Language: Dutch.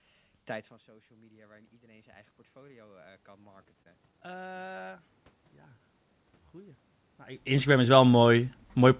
tijd van social media, waarin iedereen zijn eigen portfolio eh, kan marketen? Eh, ja, goeie. Nou, Instagram is wel een mooi, mooi platform